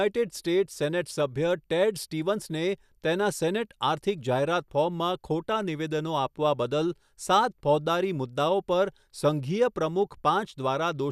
United States senate સભ્ય Ted સ્ટીવન્સને તેના સેનેટ આર્થિક જાહેરાત ફોર્મમાં ખોટા નિવેદનો આપવા બદલ સાત ફોજદારી મુદ્દાઓ પર સંઘીય પ્રમુખ પાંચ દ્વારા